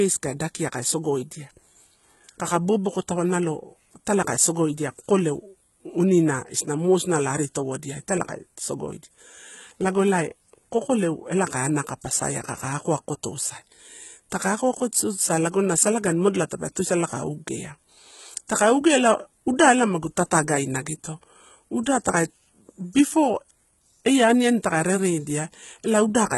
ka dakia ka sogoidia. Kaka boboko tawalawo itai ka sogoidia, kokoleu unina isina mosunala ari towodia italai ka sogoidia lago lae kokoleu elae ka anakapa saia, kaka akoakotosai. Taka akoatotosai lago na salagani modela tape tuisala ela ka ugea, taka ugea ela uda ela magu tatagaina gito uda takei. Before eia aniani taka redidia ela uda ka